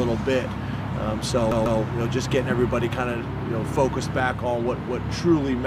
little bit. Um, so you know, just getting everybody kind of you know focused back on what what truly